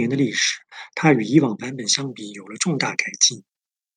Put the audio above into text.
年的历史，它与以往版本相比有了重大改进。